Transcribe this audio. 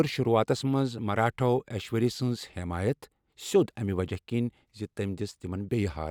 شروٗعاتس منٛز مراٹھاہو ایشوری سٕنٛز حٮ۪مایت، سیود امہِ وجہہ كِنہِ زِ تٔمۍ دِژٕ تِمن بیٚیہ ہارٕ